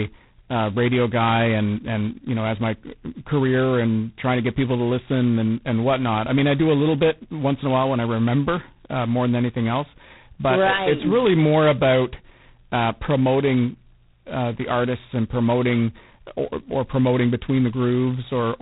uh, radio guy and and you know as my career and trying to get people to listen and and whatnot. I mean, I do a little bit once in a while when I remember uh, more than anything else, but right. it's really more about uh, promoting uh, the artists and promoting or, or promoting between the grooves or